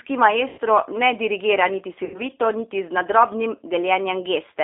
maestro ne dirigira niti silovito niti z nadrobnim deljenjem geste.